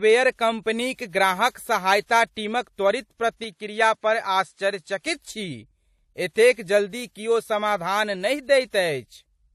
कम्पनीक ग्राहक सहायता टीमक त्वरित प्रतिक्रिया पर आश्चर्यचकित छी। एतेक जल्दी कियो समाधान नहि दैत अछि।